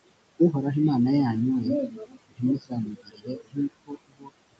uhoraho imana yanyu, we ntimuzamugirire nk’uko bo